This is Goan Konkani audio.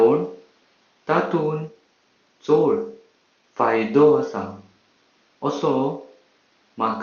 तातां चोड फायदा आसा असो मका